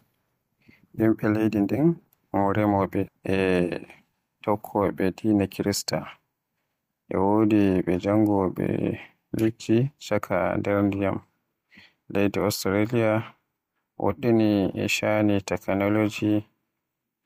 yimɓe leydi nden un remowoɓe, e tikkoɓe dina kirista. E wodi be jangowoɓe liɗɗi chaaka nder ndiyam. Leydi Australia woɗɗini e shaanin takanaloji